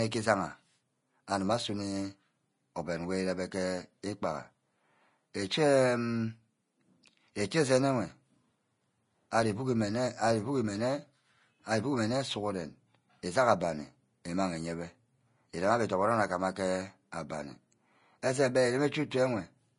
ke ijagha aguba asuno oven wor erebe ke îkpaha. iche. iche esen enwe ari-vuck mme nneyene. ari vuck îme nne. ari vuck mme nne sughuren. igagha abani ímag îyebe. îrem abbe idoboro nna guma ke abbani. esene wor ni rem utu-tu-ewe